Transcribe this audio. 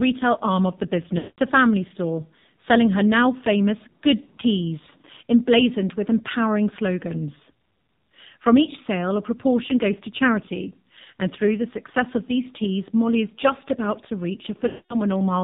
retail arm of the business, The FMLY Store, selling her now famous Good Tees, emblazoned with empowering slogans. From each sale, a proportion goes to charity, and through the success of these tees, Molly is just about to reach a phenomenal